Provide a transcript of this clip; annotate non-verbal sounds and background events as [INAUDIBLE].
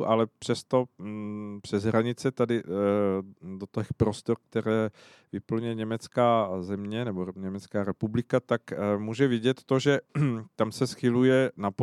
ale přesto mm, přes hranice tady eh, do těch prostor, které vyplně německá země nebo Německá republika, tak eh, může vidět to, že [CLEARS THROAT] tam se schyluje na